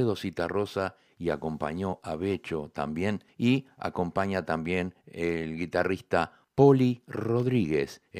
Citarrosa y acompañó a Becho también y acompaña también el guitarrista Poli Rodríguez